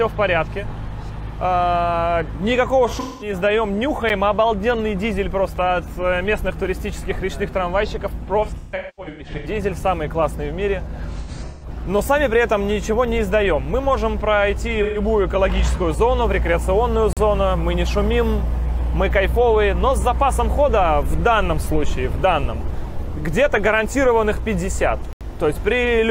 все в порядке. А, никакого шума не издаем, нюхаем обалденный дизель просто от э, местных туристических речных трамвайщиков. Просто кайфовейший дизель, самый классный в мире. Но сами при этом ничего не издаем. Мы можем пройти любую экологическую зону, в рекреационную зону, мы не шумим, мы кайфовые, но с запасом хода в данном случае, в данном, где-то гарантированных 50, то есть при